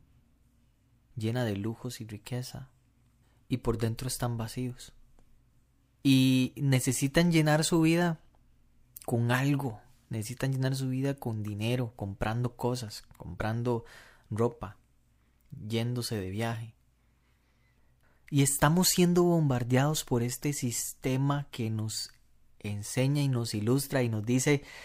llena de lujos y riqueza, y por dentro están vacíos. Y necesitan llenar su vida con algo, necesitan llenar su vida con dinero, comprando cosas, comprando ropa, yéndose de viaje y estamos siendo bombardeados por este sistema que nos enseña y nos ilustra y nos dice,